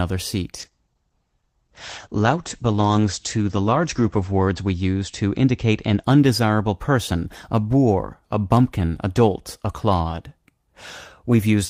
another seat. Lout belongs to the large group of words we use to indicate an undesirable person, a boor, a bumpkin, a dolt, a clod. We've used